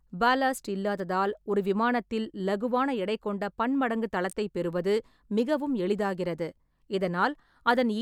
ballast இல்லாததால், ஒரு விமானத்தில் இலகுவான எடை கொண்ட பன்மடங்கு தளத்தை பெறுவது மிகவும் எளிதாகிறது, இதனால் அதன்